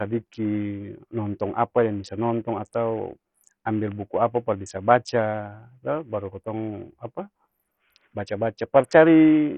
sadiki, nontong apa yang bisa nontong atau ambe buku apa par bisa baca to, baru katong apa? Baca-baca par cari